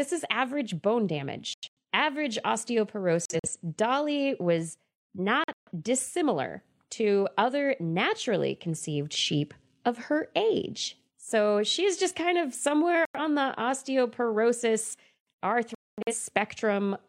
this is average bone damage, average osteoporosis. Dolly was not dissimilar to other naturally conceived sheep of her age. So she's just kind of somewhere on the osteoporosis, arthritis spectrum